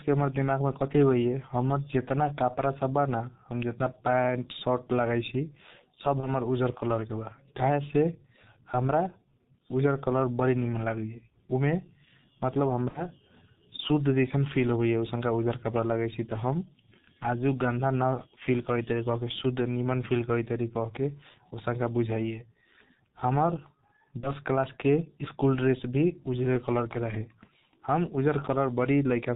के हमारा दिमाग मे काठी आबाइया हाम्रा जताना कपड़ा सब ब न । जताना पैन्ट शर्ट लगाइशी सब हाम्रा उजर कलर के बा कहे से हाम्रा उजर कलर बारी निमन लागैया । उ मे मतलब हाम्रा सुध जैसन फ़ील आबाइया आउसाँका उजर कलर कपड़ा लगाईची त । हम आजू गँधा न फ़ील करैत बारी कहके निमन फ़ील करैत बारी आउसाँका बुझाइया । हाम्रा दस क्लास के स्कूल ड्रेस व उजरे कलर के रहे हम उजर कलर लाइक मे